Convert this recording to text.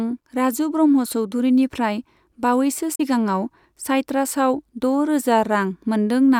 राजु ब्रह्म' चौधुरिनिफ्राय बावैसो सिगाङव साइट्रासआव द' रोजा रां मोनदों